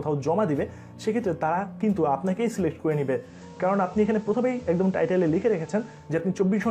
কোথাও জমা দিবে সেক্ষেত্রে তারা কিন্তু আপনাকেই সিলেক্ট করে নেবে কারণ আপনি এখানে প্রথমেই একদম টাইটেলে লিখে রেখেছেন যে আপনি চব্বিশ